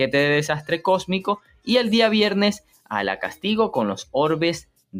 de desastre cósmico y el día viernes a la castigo con los orbes